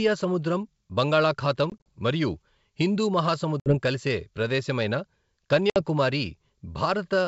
సముద్రం, బంగాళాఖాతం మరియు హిందూ మహాసముద్రం కలిసే ప్రదేశమైన కన్యాకుమారి భారత